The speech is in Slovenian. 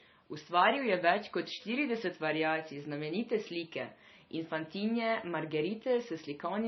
Ustvaril je več kot štirideset variacij znamenite slike infantinje Margerite s slikovitim